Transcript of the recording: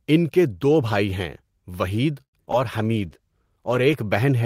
ان کے دو بھائی ہیں وحید اور حمید، اور ایک بہن